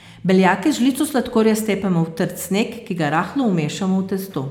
Beljake z žlico sladkorja stepemo v trd sneg, ki ga rahlo vmešamo v testo.